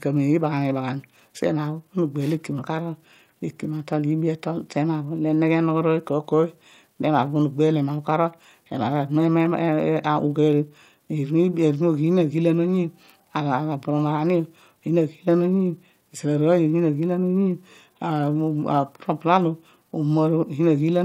kamem ibaghami ibaghami, so, ema bho noghel olo ekima, ka nol, ekima atol iibi etol den eneghe enogho kooy kooy peni no gbel lema bho karol oyiin aghiilan oyiin, arani oh, oyiin aghiilan oyiin izal arooy oh, oyiin aghiilan oyiin abrublol obho aburumor oh, oyiin aghiilan